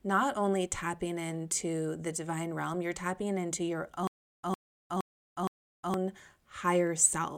not only tapping into the divine realm, you're tapping into your own higher self.